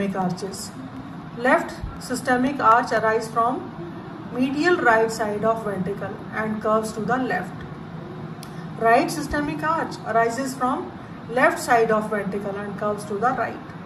arches left systemic arch arise from medial right side of ventricle and curves to the left right systemic arch arise from left side of ventricle and curves to the right